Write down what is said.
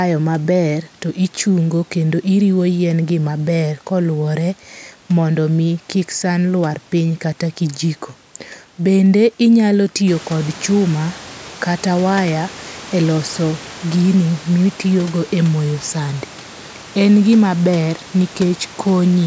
payo maber to ichungo kendo iriwo yien gi maber koluore mondo mi kik san luar piny kata kijiko. Bende inyalo tiyo kod chuma kata waya e loso gini mitiyogo e moyo sande. En gimaber nikech konyi